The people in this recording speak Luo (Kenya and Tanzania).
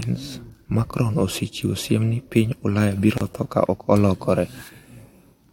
Macron osechiwo siem ni piny Ulaya biro tho ka ok olokore .